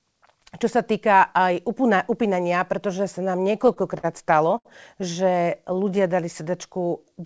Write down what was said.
čo sa týka aj upuna, upínania, pretože sa nám niekoľkokrát stalo, že ľudia dali sedačku